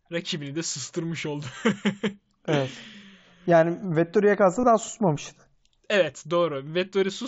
rakibini de sustırmış oldu. evet. Yani Vettori'ye kalsa daha susmamıştı. Evet doğru. Vettori